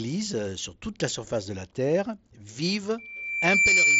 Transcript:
l'Église, euh, sur toute la surface de la terre, vive un pèlerinage